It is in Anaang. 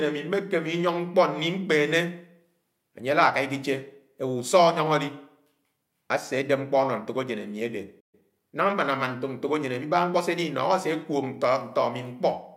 Mmékémé iñyóng ñkpo ñli ñkpénẽ añye aláká ìkéche awo úsọ añyong ali. asédép ñkpó año ñtok ãjéñ ami adé, nangaá mmánámán ntok-ntok ajen ibáhã nkpo se ali ñọhọ́ asekwó ntọ́ ami ñkpór